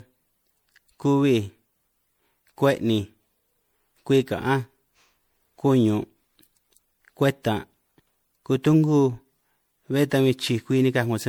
kuhuij, kweninj, kwika'anj kuñun', kwetan', kutungu, be tan bin chij kwi nikaj 'ngo